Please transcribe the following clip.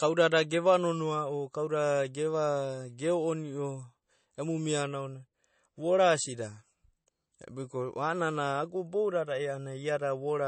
kau dada, kauda da geva nonoa a’o, geo’onio, kauda geo onio kau dada emu mia no nai vorasia da, ago da boudada onina emu